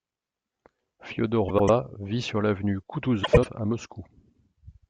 Fiodorova vit sur l'avenue Koutouzov à Moscou.